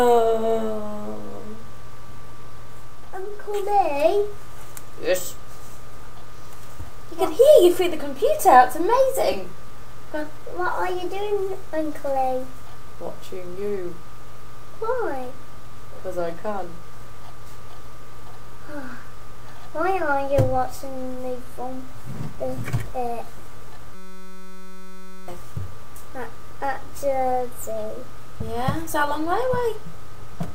oh. Uncle Lee. Yes. You what? can hear you through the computer. It's amazing. What are you doing, Uncle Lee? Watching you. Why? Because I can. Why are you watching me from the uh, live? at Jersey. Yeah, is that a long way away?